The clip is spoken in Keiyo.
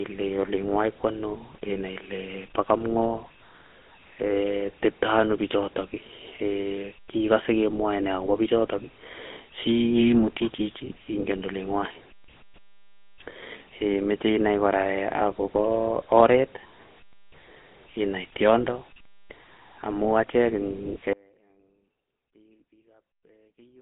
ile olingwai kwanoo, inai ile po kapng'oo. tepto anoo pichotoki kigose kemwae nee akopa pichotoki, siimuti chichi ingen olingwai. Ei imeche inai kora akopa oret, inae tiondo, amuu achek ing